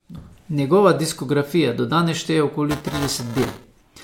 Njegova diskografija do danes šteje okoli trideset del.